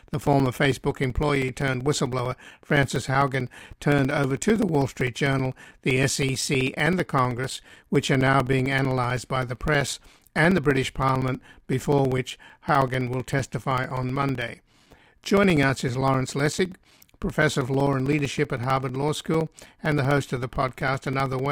the former Facebook employee turned whistleblower Frances Haugen turned over to the Wall Street Journal, the SEC, and the Congress, which are now being analyzed by the press and the British Parliament, before which Haugen will testify on Monday. Joining us is Lawrence Lessig, professor of law and leadership at Harvard Law School, and the host of the podcast Another